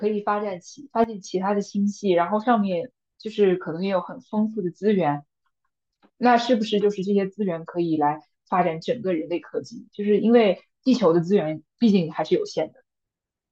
以发展其发现其他的星系，然后上面就是可能也有很丰富的资源。那是不是就是这些资源可以来发展整个人类科技？就是因为地球的资源毕竟还是有限的。